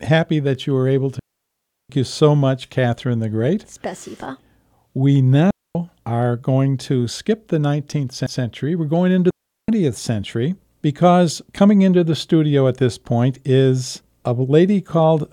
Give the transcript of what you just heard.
happy that you were able to you so much, Catherine the Great. Спасибо. We now are going to skip the 19th century. We're going into 20th century because coming into the studio at this point is a lady called